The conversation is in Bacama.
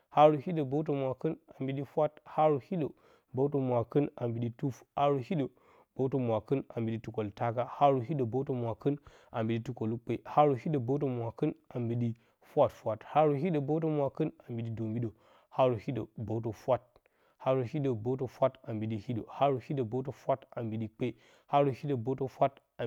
Haarə hiɗə bəwtə mwakɨn a mbiɗi firat, haarə hiɗə bəwtə mwakɨ a mbɨdi tuf, haarə hiɗə bəwtə mwakɨn a mbiɗi takaltaka, haarə hiɗə bəwtə mwakɨn a mbiɗi tukolukpu, haarə hiɗə bəwtə inwakɨn a mbiɗi fwafwat- haarə hiɗə bəwtaurn mwakɨn a mbiɗi dombiɗə haarə hiɗə bəwtə fwat. Haarə hiɗə bəwtə fwat a mbiɗi hiɗə, haarə hiɗə bəwtə fwat a mbiɗi kpe, haarə hiɗə bəwtə fwat a